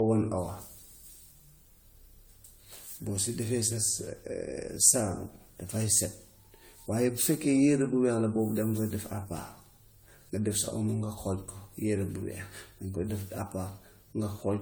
one hour, boo si defee sa sa saabu dafay set. Waaye bu fekkee yére bu weex la boobu danga koy def à part, nga def sa omo nga xooj ko yére bu weex danga koy def à part, nga xooj